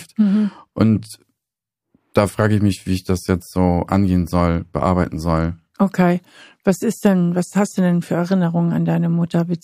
Mhm. Und da frage ich mich, wie ich das jetzt so angehen soll, bearbeiten soll. Okay. Was ist denn, was hast du denn für Erinnerungen an deine Mutter,